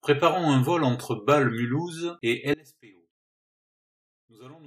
Préparons un vol entre Bâle-Mulhouse et nous